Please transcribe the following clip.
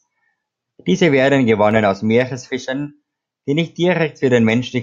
Diese werden gewonnen aus Meeresfischen, die nicht direkt für den menschlichen